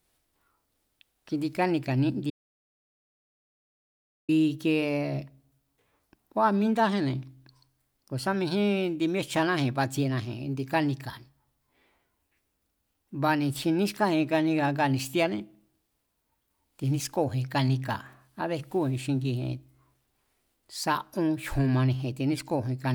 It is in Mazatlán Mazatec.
kjindi kánika̱ nindie, kui ikiee ngua̱ mindaje̱nne̱ ku̱ sa majín indi míéjchanáji̱n batsienaji̱n indi kánika̱. Bani̱tjin nískáji̱n kanika̱ nga ni̱xtiané tinískóo̱ji̱n kanika̱, kábéjkuji̱n xingi̱ji̱n sa ón, jyon maniji̱n tinískóo̱ji̱n